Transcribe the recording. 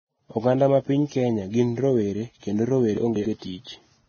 Oganda ma piny Kenya gin rowere, kendo rowere onge tich